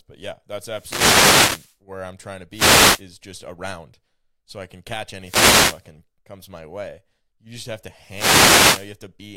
But yeah, that's absolutely where I'm where I'm trying to be is is just around, so I can catch anything that fucking comes my way. You just have to hang. You know, you have to be